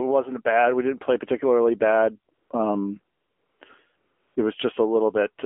it wasn't bad. We didn't play particularly bad. Um, it was just a little bit